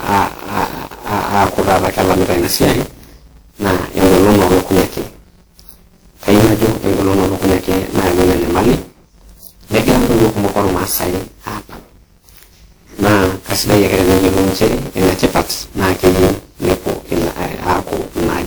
ah aaku taata kelamita inasiai, na egolon olokuny ake. Kayieu najo egolon olokuny ake nayawua inanyamali, negira intoiwuo kumok ormaasai aapal. Na kasidai ake teneyiolou njere, enetipat na keyieu nepuo aaku inaajing'